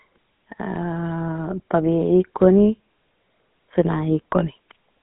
tabiekoni senaikoni.